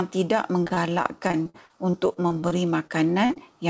tidak menggalakkan untuk memberi makanan yang